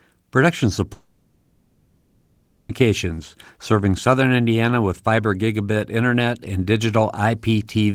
Production support Communications, serving southern Indiana with fiber gigabit internet and digital IPTV.